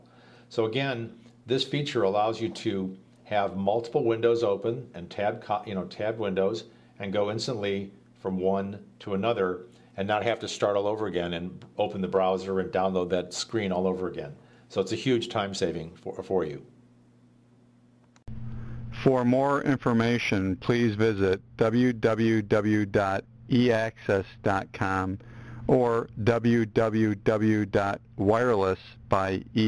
So again, this feature allows you to have multiple windows open and tab, you know, tab windows and go instantly from one to another and not have to start all over again and open the browser and download that screen all over again. So it's a huge time saving for, for you. For more information, please visit www.eaccess.com or www.wirelessbyeaccess.com.